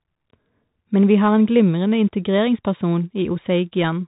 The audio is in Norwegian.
Men vi har en glimrende integreringsperson i Osei Gyan.